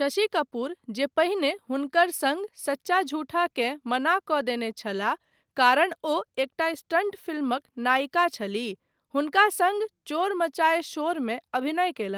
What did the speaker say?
शशि कपूर, जे पहिने हुनकर सङ्ग सच्चा झूठा केँ मना कऽ देने छलाह कारण ओ एकटा स्टन्ट फिल्मक नायिका छलीह, हुनका सङ्ग चोर मचाये शोरमे अभिनय